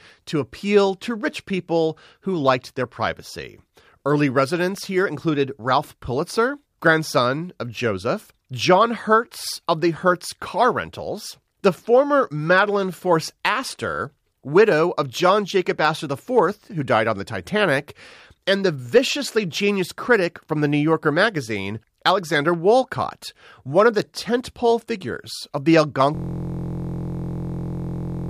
to appeal to rich people who liked their privacy. Early residents here included Ralph Pulitzer, grandson of Joseph, John Hertz of the Hertz Car Rentals, the former Madeline Force Astor, widow of John Jacob Astor IV, who died on the Titanic, and the viciously genius critic from the New Yorker magazine, Alexander Woollcott, one of the tentpole figures of the Algonquin